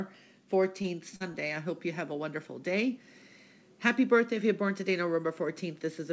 14th, Sunday. I hope you have a wonderful day. Happy birthday if you're born today, November 14th. This is a